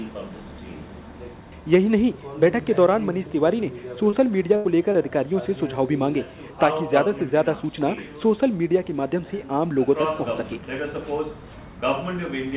यही नहीं बैठक के दौरान मनीष तिवारी ने सोशल मीडिया को लेकर अधिकारियों से सुझाव भी मांगे ताकि ज्यादा से ज्यादा सूचना सोशल मीडिया के माध्यम से आम लोगों तक